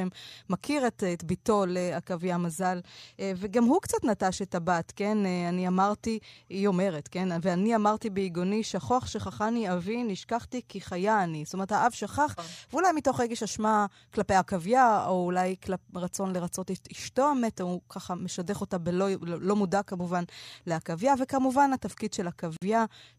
שמכיר את, את ביתו לעכביה מזל. וגם הוא קצת נטש את הבת, כן? אני אמרתי, היא אומרת, כן? ואני אמרתי ביגוני, שכוח שכחני אבי, נשכחתי כי חיה אני. זאת אומרת, האב שכח, נכון. ואולי מתוך רגש אשמה כלפי עכביה, או אולי כלפ... רצון לרצות את אשתו המתה, הוא ככה משדך אותה בלא לא מודע כמובן לעכביה, וכמובן התפקיד של עכביה,